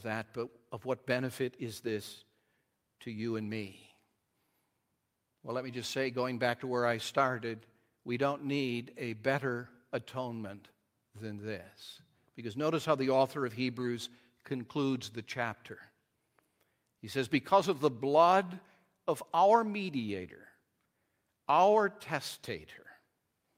that, but of what benefit is this to you and me? Well, let me just say, going back to where I started, we don't need a better atonement than this. Because notice how the author of Hebrews concludes the chapter. He says, Because of the blood of our mediator, our testator,